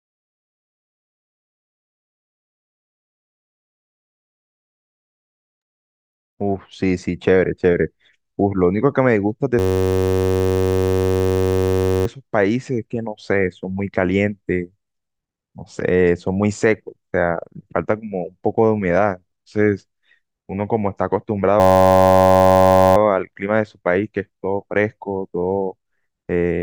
Uf, sí, sí, chévere, chévere. Uf, lo único que me disgusta de esos países es que, no sé, son muy calientes no sé, son muy secos, o sea, falta como un poco de humedad. Entonces, uno como está acostumbrado al clima de su país, que es todo fresco, todo eh,